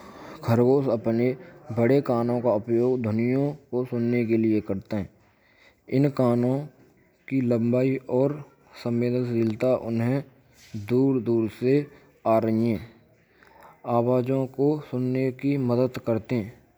Kharagosh apane bade kaanoon ka upayog dhaniyon ko sunne ke lie karate hai. Inhen kano kee lambaee aur sanvedansheelta unhe door-door te aa rhin hay. Je aavaajo ko sunaane kee madad karate hay.